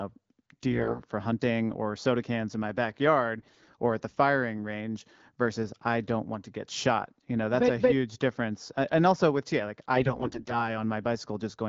know, deer for hunting or soda cans in my backyard or at the firing range versus I don't want to get shot. You know, that's but, a but, huge difference. And also with TA, like I don't want to die on my bicycle just going